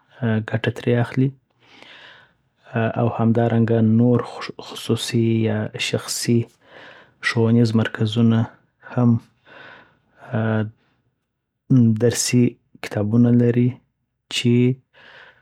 ګټه تری اخلی ا او همدا رنګه نور خصوصی یا شخصی ښوونیز مرکزونه هم ا درسی کتابونه لری. چی